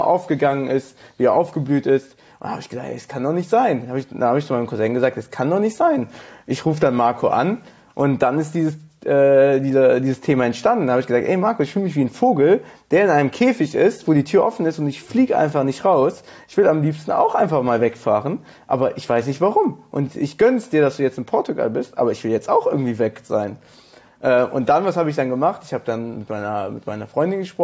aufgegangen ist, wie er aufgeblüht ist. Und da habe ich gedacht, es kann doch nicht sein. Da habe ich, hab ich zu meinem Cousin gesagt, es kann doch nicht sein. Ich rufe dann Marco an und dann ist dieses, äh, dieser, dieses Thema entstanden. Da habe ich gesagt, ey Marco, ich fühle mich wie ein Vogel, der in einem Käfig ist, wo die Tür offen ist und ich fliege einfach nicht raus. Ich will am liebsten auch einfach mal wegfahren, aber ich weiß nicht warum. Und ich gönn's dir, dass du jetzt in Portugal bist, aber ich will jetzt auch irgendwie weg sein. Äh, und dann, was habe ich dann gemacht? Ich habe dann mit meiner, mit meiner Freundin